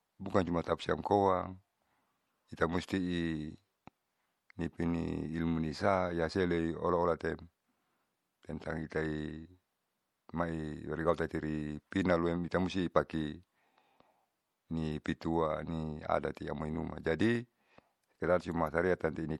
bukan cuma tapasiam koa ita musti i nipinilimulinisa yasele olaola tem siam tentang itai mai rihai tati ripinaluem ita musti pake nipitua niadati amoinuma jadi sera cuma sareat tati